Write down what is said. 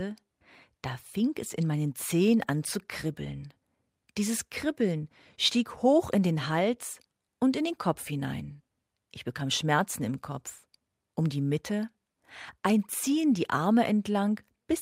da fing es in meinen Zehen an zu kribbeln. Dieses Kribbeln stieg hoch in den Hals und in den Kopf hinein. Ich bekam Schmerzen im Kopf, um die Mitte, ein Ziehen die Arme entlang bis